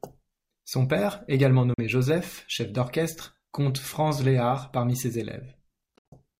Son père, également nommé Josef, chef d'orchestre, compte Franz Lehár parmi ses élèves.